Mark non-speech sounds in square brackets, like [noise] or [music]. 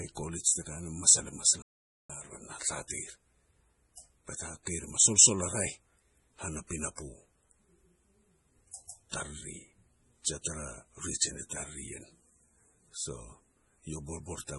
College te kano, masal e mas lar bet na hatateir, bet hakei rim a solsol a raeh hana pinapo [noise] tariri, jia tara Region i tariri ien. So, iau borbor